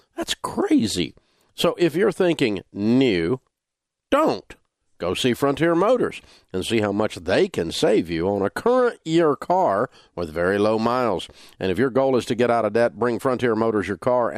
That's crazy. So if you're thinking new, don't go see Frontier Motors and see how much they can save you on a current year car with very low miles. And if your goal is to get out of debt, bring Frontier Motors your car